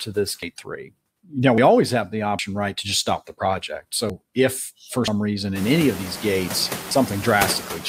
to this gate three. Now we always have the option, right, to just stop the project. So if for some reason in any of these gates something drastically